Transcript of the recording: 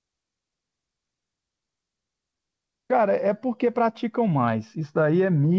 Cara, é porque praticam mais. Isso daí é